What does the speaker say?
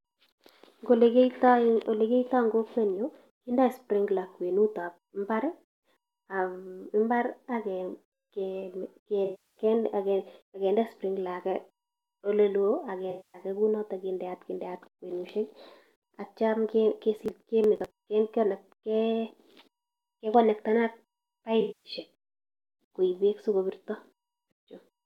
Engolekiyoito en kokwenyun kindoo sprinkler mbar, akende sprinkler ake oleloo akende ake kounot, kindea kindeat kwenusiek ii akityia kekonektenat poipusiek koip beek sikobirto